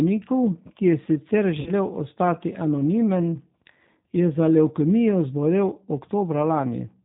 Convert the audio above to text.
bolnikov, ki je sicer želel ostati anonimen, je za levkemijo zbolel oktobra lani.